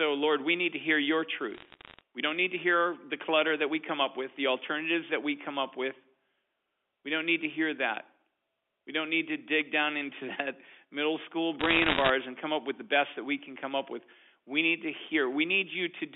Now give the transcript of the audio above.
so, Lord, we need to hear your truth. We don't need to hear the clutter that we come up with, the alternatives that we come up with. We don't need to hear that. We don't need to dig down into that middle school brain of ours and come up with the best that we can come up with. We need to hear. We need you to